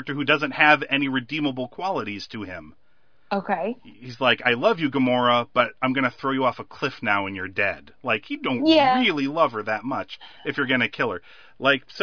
who doesn't have any redeemable qualities to him. Okay. He's like, I love you, Gamora, but I'm gonna throw you off a cliff now and you're dead. Like you don't yeah. really love her that much if you're gonna kill her. Like so